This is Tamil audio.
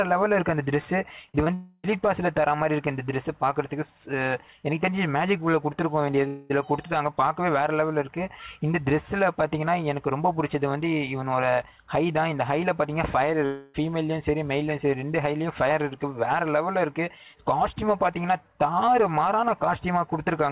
லெவலில் இருக்குது அந்த ட்ரெஸ்ஸு இது வந்து எலிட் பாஸில் தர மாதிரி இருக்குது இந்த ட்ரெஸ்ஸு பார்க்குறதுக்கு எனக்கு தெரிஞ்சு மேஜிக் உள்ளே கொடுத்துருக்க வேண்டியது இதில் கொடுத்துட்டாங்க பார்க்கவே வேறு லெவலில் இருக்குது இந்த ட்ரெஸ்ஸில் பார்த்தீங்கன்னா எனக்கு ரொம்ப பிடிச்சது வந்து இவனோட ஹை தான் இந்த ஹையில் பார்த்தீங்கன்னா ஃபயர் ஃபீமேல்லையும் சரி மெயிலையும் சரி ரெண்டு ஹைலையும் ஃபயர் இருக்குது வேறு லெவலில் இருக்குது காஸ்டியூமை பார்த்தீங்கன்னா தாறு மாறான காஸ்டியூமாக கொடுத்துருக்காங்க